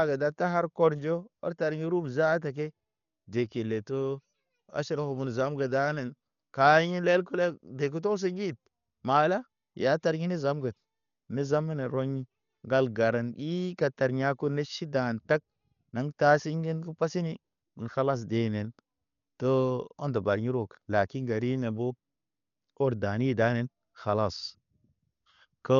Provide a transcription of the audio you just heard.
ge da ta har kɔr jo, ɔr tariŋ ɲi rubu zaata ke De kile to, aʃan ne omon zam ge danen. Kaɲi lel kolek dege to se njid. Mala ya tar ine zam ŋged. Me zam inə rɔɲi, gal garen ii kata tar ya̰ ko ne ʃi dan tag. Naŋ ka si ŋgen ge pasini. Kalas denen to ondo rog lakin lakiŋga ri ne bo. Or dani danen kalas. Kew